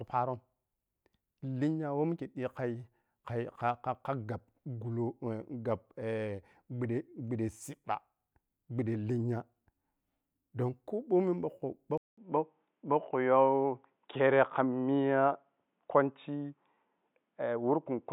paron, lenyami kheɓikhai khai kha-kha kagab gullo eh a gab eh gbude, gbude cibba, gbude lenya don koh ɓomi ɓokhu, bokhu, bokh-bokhu yoh-khere kamiya kwonchi eh wurkun